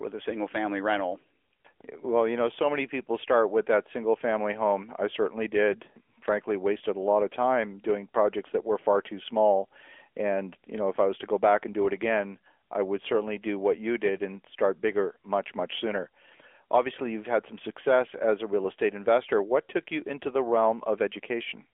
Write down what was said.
with a single family rental. Well, you know, so many people start with that single family home. I certainly did. Frankly, wasted a lot of time doing projects that were far too small. And, you know, if I was to go back and do it again, I would certainly do what you did and start bigger much, much sooner. Obviously, you've had some success as a real estate investor. What took you into the realm of education?